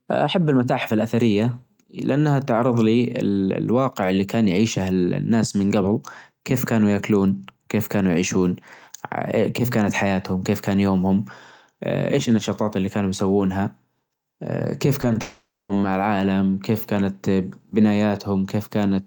أحب الفيفا لأن فيها تحدي خاصة فى الأونلاين أتعرف على ناس چديدة وكدا تتحداهم يتحدونك مره تنهزم مرة ت-ت-تربح، تحط خطط تحط استراتيچية تشترى لاعب تبيع لاعب، يعنى شو الچو الصراحة تحس أنك يعنى أنت المتحكم في الموضوع، أحب الفيفا، وما